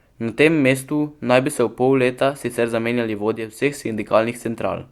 Na tem mestu naj bi se v pol leta sicer zamenjali vodje vseh sindikalnih central.